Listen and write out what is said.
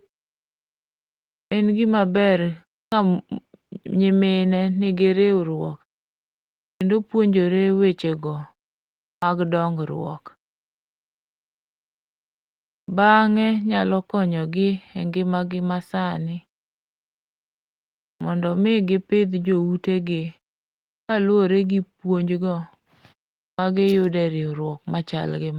En gimaber ke nyimine nigi riwruok, kendo puonjore wechego mag dongruok, bang'e nyalo konyogi e ngimagi masani, mondo omi gipidh joutegi kaluwore gi puonjgo magiyudo e riwruok machal gima,